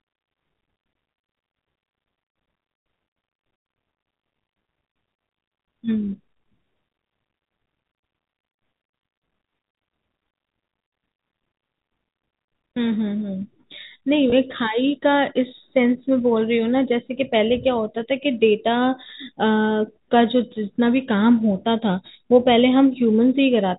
हम्म हम्म हम्म हम्म। नहीं मैं खाई का इस सेंस में बोल रही हूँ ना जैसे कि पहले क्या होता था कि डेटा का जो जितना भी काम होता था वो पहले हम ह्यूमन से ही कराते